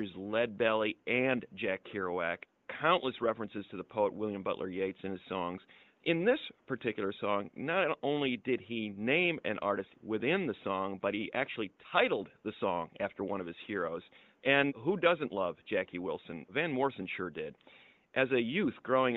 Leadbelly, and Jack Kerouac. Countless references to the poet William Butler Yeats in his songs. In this particular song, not only did he name an artist within the song, but he actually titled the song after one of his heroes. And who doesn't love Jackie Wilson? Van Morrison sure did. As a youth growing